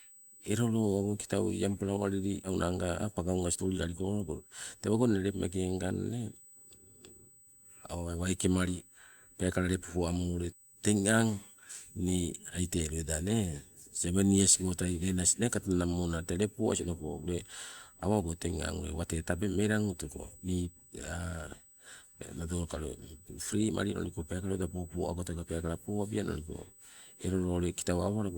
Elo loo awo kitau iampala walili kitaunanga pangaunga stoli alialuko tewago inne lepo meeke ngang nee awa waikemali peekala lepo poamo ule teng aang ni aite loida nee, seven years goitai lenas nee katananing mona tee lepo poas onoko ule awa owago teng aang ule watei tabeng melang otoko nii nadoka ule fri malili onoliko peekala ka popo auka teuka popo abia onoliko. Elo loo ule kitau awa owalago